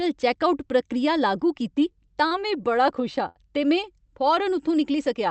Checkout प्रक्रिया लागू कीती तां में बड़ा खुश हा ते में फौरन उत्थूं निकली सकेआ।